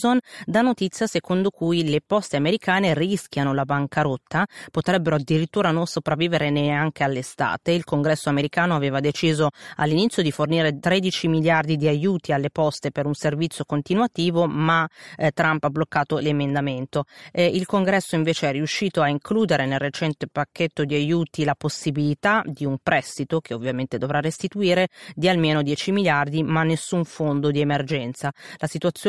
dà notizia secondo cui le poste americane rischiano la bancarotta, potrebbero addirittura non sopravvivere neanche all'estate. Il congresso americano aveva deciso all'inizio di fornire 13 miliardi di aiuti alle poste per un servizio continuativo, ma eh, Trump ha bloccato l'emendamento. Eh, il congresso invece è riuscito a includere nel recente pacchetto di aiuti la possibilità di un prestito debito, che ovviamente dovrà restituire, di almeno 10 miliardi, ma nessun fondo di emergenza. La